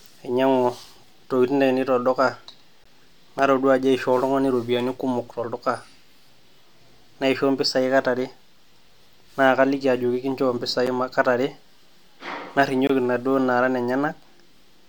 ainyiang'u Intokitin ainei tolduka natodua ajo aishoo oltung'ani iropiyiani kumok tolduka, naisho impisai Kata are naa kaliki ajoki kinchoo impisai Kata are, narrinyoki inaduo naara inenyenak